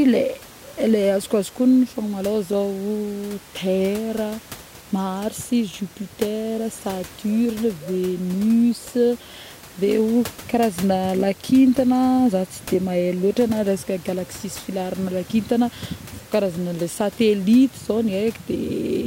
le le azoko azoko ognona fô malôha zaooo tera, marsy, Jupitera, saturne ,venus, veo karazgna lakintagna za tsy de mahay lôtra na resaka Galaxy sy filaharagna lakintagna karazgna satellite zao no haiky de